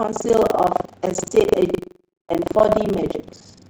Council of Estate and Four D Magix